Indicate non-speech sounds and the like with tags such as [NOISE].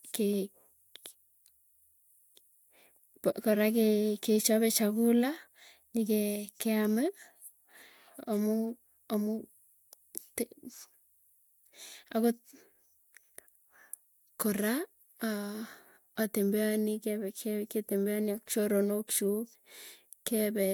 kee koara kechape chakula, nyikee keami amuu amuu [HESITATION] kora aah atembeani kepe ketembeani ak choronok chuu, kepee